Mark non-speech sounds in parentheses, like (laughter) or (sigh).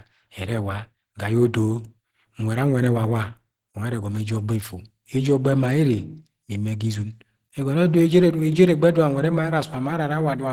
ẹrẹ ẹula ga yẹ odo nwẹd anuẹeni ẹula ulu ulang nueẹ ẹrẹ ẹgọmọ ele ogba efu eje ọgba ẹma ere mi iuue ga izum (unintelligible)